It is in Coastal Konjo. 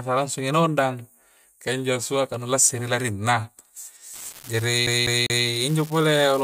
i langsung na ngondang, kah injo assua kah anu lassiri larinna jari injo pole olo-olonu